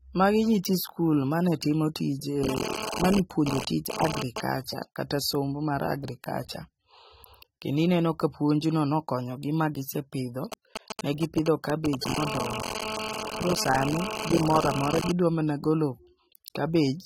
Magi nyithi skul mane timo tije manipuonjo tij agriculture kata somo mar agriculture kendi nendo ka puonjno nokonyo gi ma gisepidhpo ne gipidho kabej modongo. Koro sani gimoramora gidwa mana golo kabej,